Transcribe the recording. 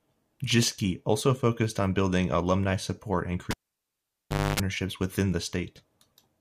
Jischke also focused on building alumni support and creating partnerships within the state.